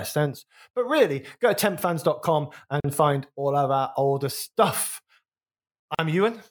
sense. But really, go to tempfans.com and find all of our older stuff. I'm Ewan.